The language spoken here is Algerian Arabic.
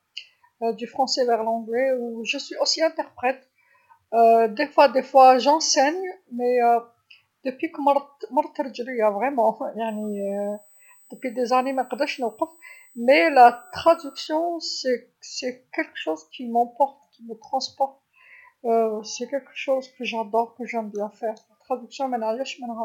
من الفرنسي للإنجليزي، أنا ثاني مترجمه، أحيانا أحيانا نقري بصح ملي مرضت مرضت رجليا نيشان يعني من عوام منقدرش نوقف، بصح الترجمه هي حاجه لتعطيني، هي حاجه لنحب نديرها، الترجمه منعياش منها.